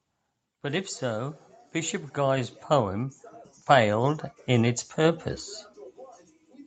But if so, bishop Guy's poem failed in its purpose.